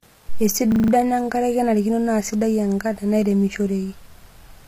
Esidano enkare:Kenarikino naa sidai enkare nairemishoreki.